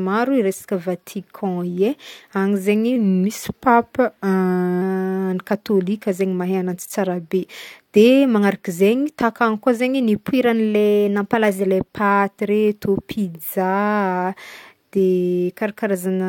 maro hoe i resaka Vatican i e agny zegny no misy Pape katoôloka zegny mahe agnanjy tsara be, de manaraky zegny, takagny koa zegny nipoiran'ny le- nampalaza le paty reto, pizza, de karakarazana